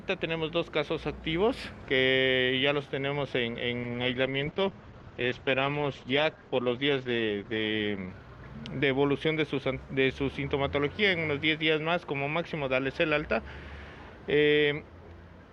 tenemos dos casos activos que ya los tenemos en, aislamiento. Esperamos ya por los días de de evolución de, de su sintomatología en unos 10 días más como máximo darles el alta. Eh,